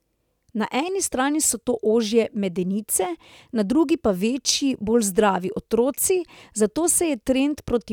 Na eni strani so to ožje medenice, na drugi pa večji, bolj zdravi otroci, zato se je trend proti